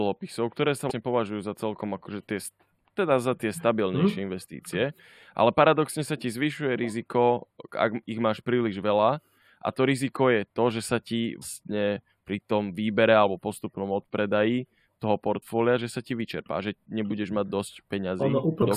dlhopisov, ktoré sa vlastne považujú za celkom akože tie, teda za tie mhm. stabilnejšie mm. investície, ale paradoxne sa ti zvyšuje riziko, ak ich máš príliš veľa a to riziko je to, že sa ti vlastne pri tom výbere alebo postupnom odpredaji toho portfólia, že sa ti vyčerpá, že nebudeš mať dosť peňazí. Ono úplne paradoxne,